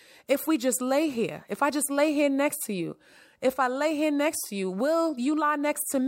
If we just lay here, if I just lay here next to you, if I lay here next to you, will you lie next to